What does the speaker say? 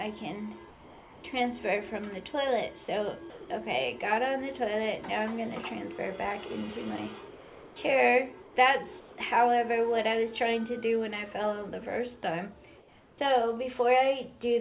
I can transfer from the toilet. So, okay, got on the toilet. Now I'm gonna transfer back into my chair. That's, however, what I was trying to do when I fell on the first time. So before I do